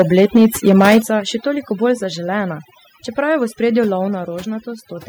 obletnic je majica še toliko bolj zaželena, čeprav je v ospredju lov na rožnato stote